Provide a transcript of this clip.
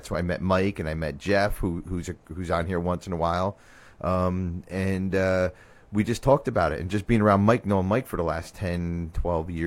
why I met Mike and I met Jeff, who who's a, who's on here once in a while, um, and uh, we just talked about it. And just being around Mike, knowing Mike for the last 10, 12